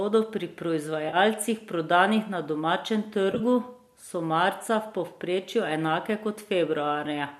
pri proizvajalcih, prodanih na domačem trgu, so marca v povprečju enake kot februarja.